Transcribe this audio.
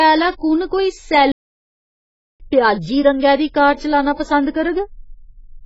आह्‌ला कु'न कोई सैल्ले प्याजी रंगै दी कार चलाना पसंद करग?